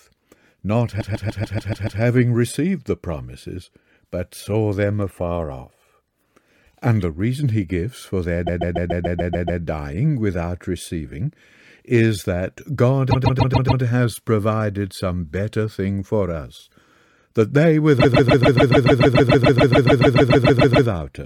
not having received the promises, but saw them afar off. And the reason he gives for their dying without receiving is that God has provided some better thing for us, that they without